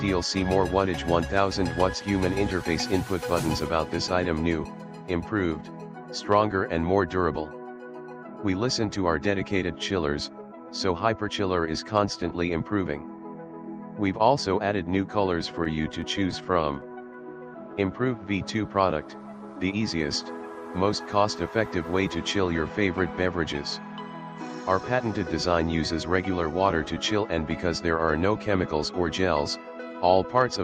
Steel See more wattage 1000 watts Human Interface Input Buttons About this item new, improved stronger and more durable. We listen to our dedicated chillers, so Hyperchiller is constantly improving. We've also added new colors for you to choose from. Improved V2 product, the easiest, most cost-effective way to chill your favorite beverages. Our patented design uses regular water to chill and because there are no chemicals or gels, all parts of